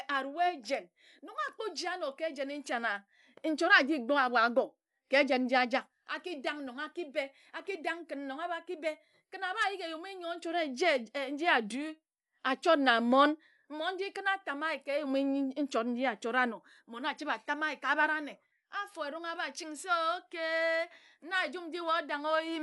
arua ejen nonga akpo oji anor ka ejene nchane nchord aji gbor abor agor ke ejen nji ajak akidang nonga akibe akidang kin nonga abor akibe kin abayighi eyumi nyor nchord eje nji adu achord na mmon mmon nji ken atama ye ke eyumi nchord nji achora anor mmon achibe atama ye ka abara anne afor erong abaching se okey na ejum nji wae odang a oyima